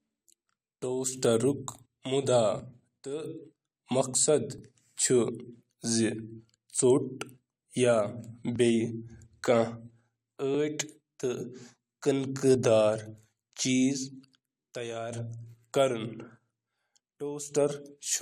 toaster مقصد چھ toast bread خاطر، ٹوسٹرک مقصد چھ ٹوسٹ، بیگل، تہ کینہہ پیسٹری چمکدار گرمی